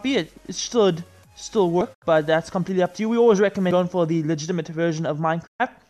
it, it should still work, but that's completely up to you. We always recommend going for the legitimate version of Minecraft.